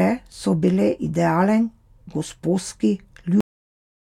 so bile idealen gosposki